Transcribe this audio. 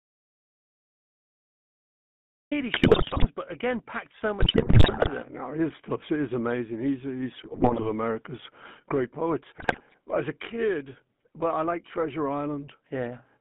really short songs, but again packed so much in, yeah, into them. No, his stuff is amazing. He's he's one of America's great poets. As a kid, well, I liked Treasure Island. Yeah,